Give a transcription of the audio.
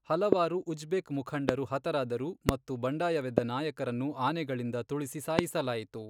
ಹಲವಾರು ಉಜ್ಬೆ಼ಕ್ ಮುಖಂಡರು ಹತರಾದರು ಮತ್ತು ಬಂಡಾಯವೆದ್ದ ನಾಯಕರನ್ನು ಆನೆಗಳಿಂದ ತುಳಿಸಿ ಸಾಯಿಸಲಾಯಿತು.